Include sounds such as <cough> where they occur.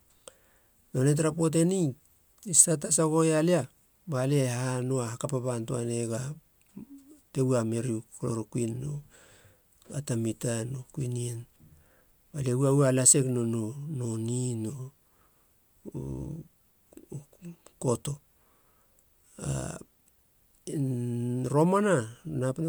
Nonei tara pöate ni ti stat hasagoho ialia balie hanoa hakapa ban töa naiega te ua meri a klorokuin no atamita no kuinien, balia ua ua lasig nonei u noni no u koto, <hesitation> a romana napin